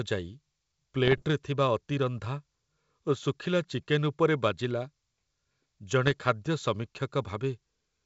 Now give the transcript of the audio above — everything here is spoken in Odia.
ଯାଇ ପ୍ଲେଟରେ ଥିବା ଅତିରନ୍ଧା ଓ ଶୁଖିଲା ଚିକେନ୍ ଉପରେ ବାଜିଲା, ଜଣେ ଖାଦ୍ୟ ସମୀକ୍ଷକ ଭାବେ,